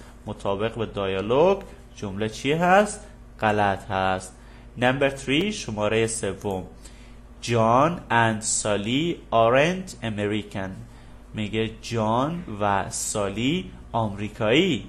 مطابق به دیالوگ جمله چی هست؟ غلط هست نمبر 3 شماره سوم جان and سالی aren't American میگه جان و سالی آمریکایی